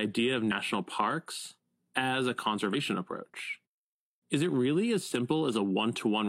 idea of national parks as a conservation approach. Is it really as simple as a one to one